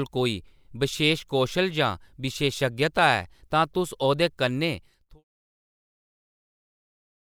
कोई बशेश कौशल जां विशेशज्ञता ऐ, तां तुस ओह्‌‌‌दे कन्नै थोह्‌ड़ा बाद्धू पैहा बी कमाई सकदे ओ।